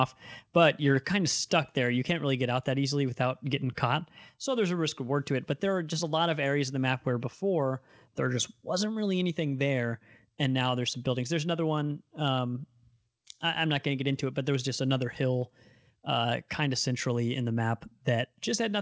off. But you're kind of stuck there. You can't really get out that easily without getting caught. So there's a risk reward to it. But there are just a lot of areas of the map where before there just wasn't really anything there. And now there's some buildings. There's another one. Um, I, am not going to get into it, but there was just another hill uh, kind of centrally in the map that just had